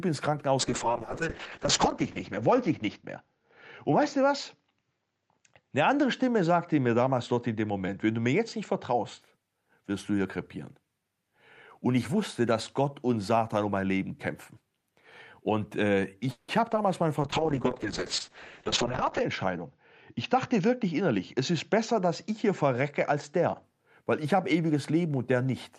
ins Krankenhaus gefahren hatte. Das konnte ich nicht mehr, wollte ich nicht mehr. Und weißt du was? Eine andere Stimme sagte mir damals dort in dem Moment, wenn du mir jetzt nicht vertraust, wirst du hier krepieren. Und ich wusste, dass Gott und Satan um mein Leben kämpfen. Und äh, ich habe damals mein Vertrauen in Gott gesetzt. Das war eine harte Entscheidung. Ich dachte wirklich innerlich, es ist besser, dass ich hier verrecke als der, weil ich habe ewiges Leben und der nicht.